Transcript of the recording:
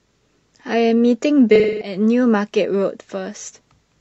I Am meeting Bill New Market Road First